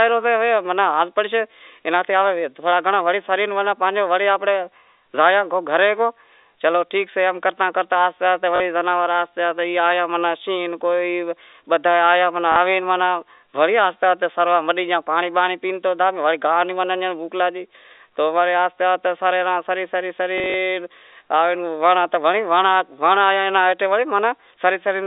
رہیو، رات پڑشے ہوے سرے پسے کو زایا گھرے چلو ٹھیک سئے ام کرتا کرتا آہستے آہستے وڑے زناور ایئا آیا شینہں کوئی بدہا آیا مناں آوے ئی وڑی آہستے آہستے سروا مٹی گیا پانڑی پیدہو وڑی گاہ بوکھ لگی تو وڑی سرے رہاں، سرے سرے وری ونڑ ہیٹھاں سری سری